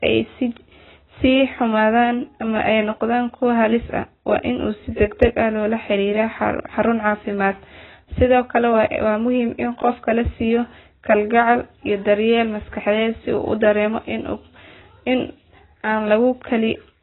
ay sii xumaadaan ama ay noqdaan kuwo halis ah waa in si degdeg ah loola xiriiro xarun caafimaad. Sidoo kale waa muhiim in qofka la siiyo kalgacal iyo daryeel maskaxeed si uu u dareemo in